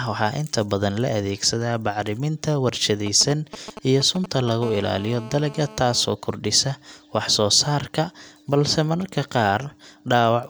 waxaa inta badan la adeegsadaa bacriminta warshadaysan iyo sunta lagu ilaaliyo dalagga, taas oo kordhisa wax-soosaarka, balse mararka qaar dhaawac